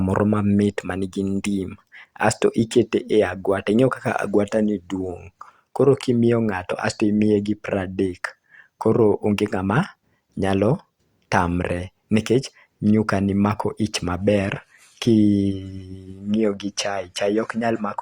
moro mamit ma nigi ndima sto ikete agwata ing'eo kaka agwata ni duong'. Koro kimiyo ng'ato asto imiye gi pradek keoro onge ng'am a nyalo tamre nikech nyuka ni mako ich maber kinyiewo chai chai ok nyal mako